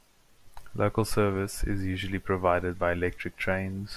Local service is usually provided by electric trains,